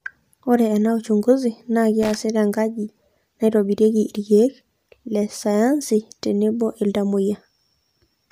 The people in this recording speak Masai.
Ore ena uchunguzi naa keasi tenkaji naitobirunyeki ilkeek le sayansi tenebo iltamoyia.